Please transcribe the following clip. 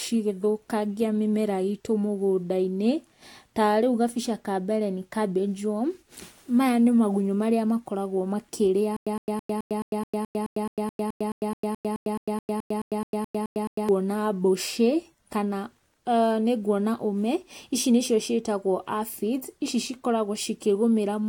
cigĩthũkangia mĩmera itũ mũgũnda-inĩ, ta rĩu gabica kambere nĩ ka Benjum. Maya nĩ magunyũ marĩa makoragwo makĩrĩa nguona mbũcĩ, kana nĩ nguona ũme, ici nĩ cio ciĩtagwo aphids, ici cikoragwo cikĩgũmĩra